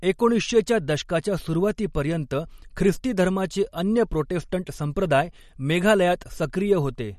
एकोणीसशे च्या दशकाच्या सुरुवातीपर्यंत, ख्रिस्तीधर्माचे अन्य प्रोटेस्टंट संप्रदाय मेघालयात सक्रिय होते.